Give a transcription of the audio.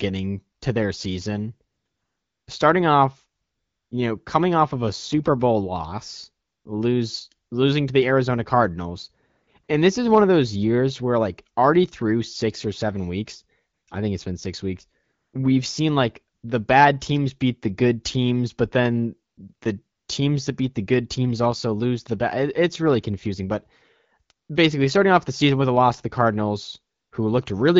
beginning to their season, starting off, you know, coming off of a Super Bowl loss, lose losing to the Arizona Cardinals. And this is one of those years where, like, already through six or seven weeks, I think it's been six weeks, we've seen like the bad teams beat the good teams, but then the teams that beat the good teams also lose the bad. It's really confusing, but basically starting off the season with a loss to the Cardinals, who looked really